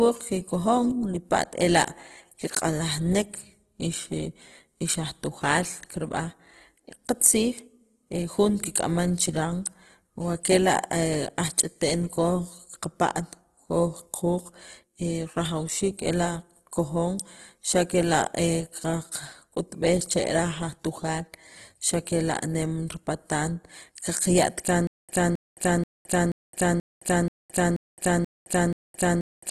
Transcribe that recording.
wuuq' ki kojon li pa't ela' ki qalaj neek ixjaaj tujaal kirb'aaj katziij jun ki k'amaan chiran wa' kela' aj ch'ateen koj qa pa't koj q'uuq' y rajawxiik ela' qa kojon xa kela' ka ka k'utb'eek che aj ajtujaal xa kela' neem ripatan qa qayatikaan